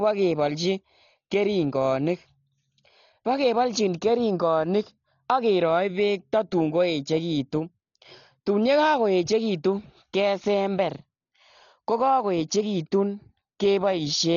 akebalchi keringonik akeroi beek tun koechekitu tun kakoechekitu kesember yekekoechekitu keboisien